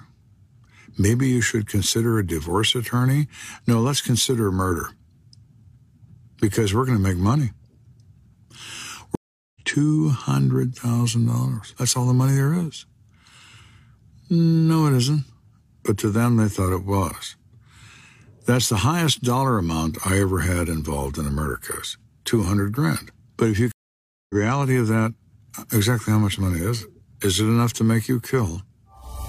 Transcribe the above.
Maybe you should consider a divorce attorney. No, let's consider murder because we're going to make money. We're $200,000. That's all the money there is. No, it isn't. But to them, they thought it was. That's the highest dollar amount I ever had involved in a murder case 200 grand. But if you reality of that, exactly how much money is it? Is it enough to make you kill?